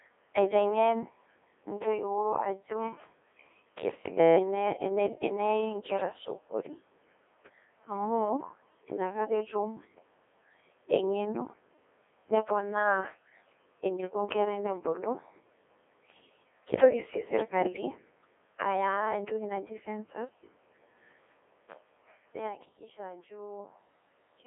aitengen ntoiwuo ajo keisidai teneyai nkera sukul, amu inakata etum engeno neponaa nkera eniko ebulu, kitoki sii sirkali aya entoki naji sensus neakikisha ajo